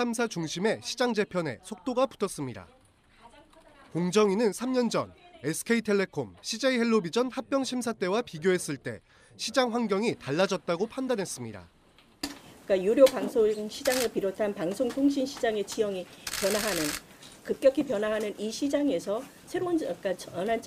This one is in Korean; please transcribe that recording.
3사 중심의 시장 재편에 속도가 붙었습니다. 공정위는 3년 전 SK텔레콤, CJ헬로비전 합병 심사 때와 비교했을 때 시장 환경이 달라졌다고 판단했습니다. 그러니까 유료 방송 시장을 비롯한 방송통신 시장의 지형이 변화하는 급격히 변화하는 이 시장에서 새로운 그러니까 전환점이